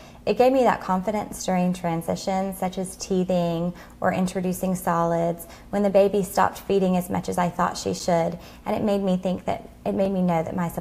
It gave me that confidence during transitions, such as teething or introducing solids, when the baby stopped feeding as much as I thought she should, and it made me think that it made me know that my